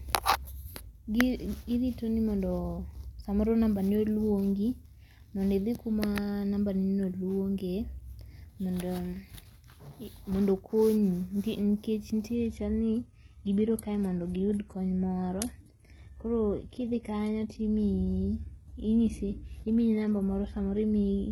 girito ni mondo samoro nambane oluongi mondi idhi kuma nambanino oluonge mondo okonyi nikech nitie chal ni gibiro kae mondo giyud kony moro koro kidhi kanyo timiyi inyisi imiyi namba moro samoro imiyi